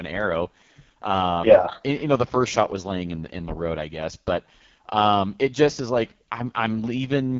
an arrow. Um, yeah. And, you know, the first shot was laying in the, in the road, I guess. But um, it just is like, I'm, I'm leaving.